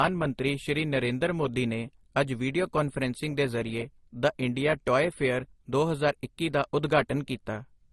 ਮੰਤਰੀ ਸ਼੍ਰੀ ਨਰਿੰਦਰ ਮੋਦੀ ਨੇ ਅੱਜ ਵੀਡੀਓ ਕਾਨਫ਼ਰੰਸਿੰਗ ਦੇ ਜ਼ਰੀਏ ਦ ਇੰਡੀਆ ਟੌਆਏ ਫੇਅਰ ਦੋ ਹਜ਼ਾਰ ਇੱਕੀ ਦਾ ਉਦਘਾਟਨ ਕੀਤਾ।